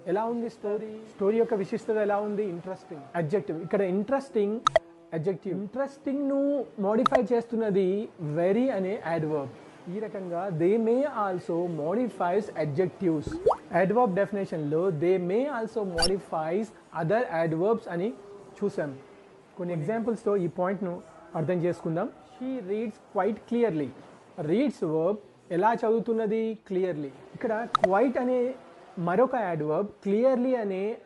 ఎలా ఉంది story story యొక్క విశిష్టత ఎలా ఉంది ఇంట్రెస్టింగ్ అడ్జెక్టివ్ ఇక్కడ ఇంట్రెస్టింగ్ అడ్జెక్టివ్ ఇంట్రెస్టింగ్ను మోడిఫై చేస్తున్నది వెరీ అనే యాడ్వర్బ్ ఈ రకంగా they may also modifies adjectives adverb డెఫినేషన్లో they may also modifies other adverbs అని చూసాం కొన్ని ఎగ్జాంపుల్స్తో ఈ పాయింట్ను అర్థం చేసుకుందాం she reads quite clearly reads verb ఎలా చదువుతున్నది క్లియర్లీ ఇక్కడ క్వైట్ అనే మరొక యాడ్వర్బ్ క్లియర్లీ అనే